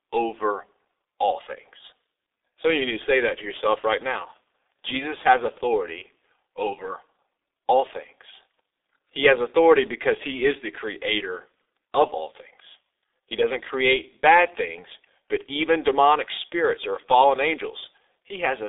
over all things. Some of you need to say that to yourself right now. Jesus has authority over all things. He has authority because he is the creator of all things. He doesn't create bad things, but even demonic spirits or fallen angels, he has